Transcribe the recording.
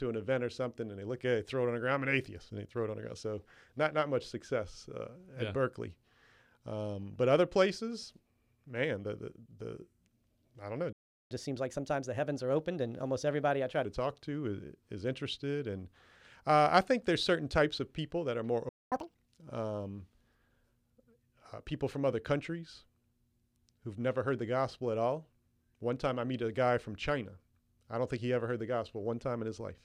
to an event or something, and they look at it, throw it on the ground. I'm an atheist, and they throw it on the ground. So, not, not much success uh, at yeah. Berkeley. Um, but other places, man, the, the, the I don't know. It just seems like sometimes the heavens are opened, and almost everybody I try to talk to is, is interested. And uh, I think there's certain types of people that are more open. Um, uh, people from other countries who've never heard the gospel at all. One time I meet a guy from China. I don't think he ever heard the gospel one time in his life.